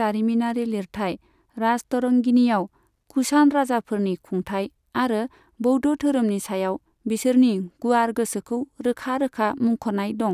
जारिमिनारि लिरथाइ राजतरंगिणीआव कुषान राजाफोरनि खुंथाइ आरो बौद्ध धोरोमनि सायाव बिसोरनि गुवार गोसोखौ रोखा रोखा मुंख'नाय दं।